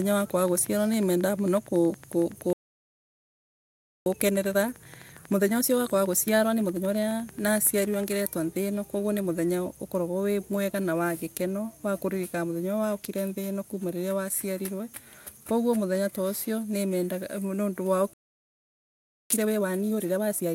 wakwa waguciarwa nimendaga muno gukenerera. Muthenya ucio wakwa wa guciarwa ni muthenya uria naciarirwe ngiretwa nthi ino. Koguo ni muthenya mwega na wagikeno wakuririkana muthenya uria waukire nthi ino kuuma riria waciarirwe. Koguomuthenya ta ucio nimendaga nondu waukire wi wa riiu